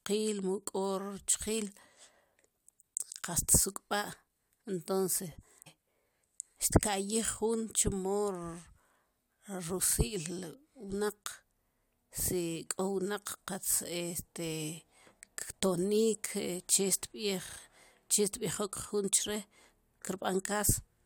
rxqiil mu k'o rchjiil qatz tsuk'b'a entonce xtka'yij jun chemo r-rusi'l wnaq si k'o wnaq qatz este ktonik che xtb'iij che xtb'ijok jun chre' kirb'an kaas